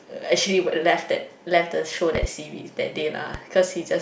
actually left that left the show that see we that day lah cause she just